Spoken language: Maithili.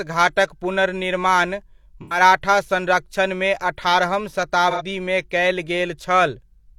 घाटक पुनर्निर्माण मराठा संरक्षणमे अठारहम शताब्दीमे कयल गेल छल।